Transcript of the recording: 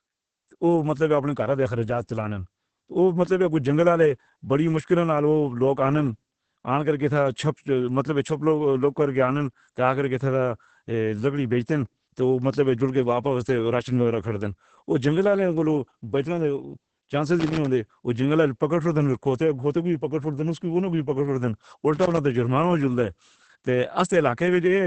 اوہ، مطلب آپ نے کرا دیکھا ہے جات چلان اوہ، مطلب اب کوئی جنگلا لے بڑی مشکل ہے نا لو لوک آنند آن کر کے تھا چھپ مطلب چھپ لوک لوک کر کے آنند لکڑی بیچ دیں، تو مطلب جُڈ کے واپس راشن وغیرہ کر دیں۔ چانسس ہی نہیں آن دے اُلٹا تو جرمانہ نہیں